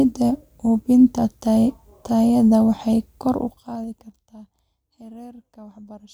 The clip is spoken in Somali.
hubinta tayada waxay kor u qaadi karaan heerarka waxbarashada.